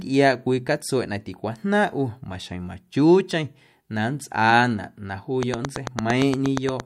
nntꞌiaaꞌ cwii catsueꞌ na ticwajnaaⁿꞌ ꞌu maxjeⁿ machuucheⁿ na nntsꞌaanaꞌ na juuyoꞌ nntseijmeiⁿꞌñeyoꞌ